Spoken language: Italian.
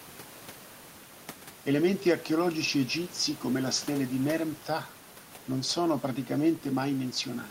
Elementi archeologici egizi come la Stele di Merenptah non sono praticamente mai menzionati.